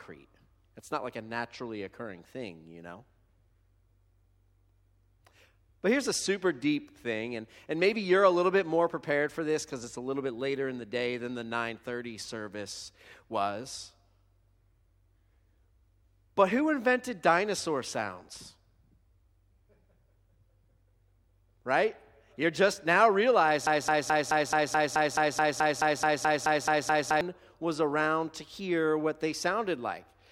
It's not like a naturally occurring thing, you know? But here's a super deep thing, and, and maybe you're a little bit more prepared for this because it's a little bit later in the day than the 930 service was. But who invented dinosaur sounds? Right? You're just now realizing one was around to hear what they sounded like.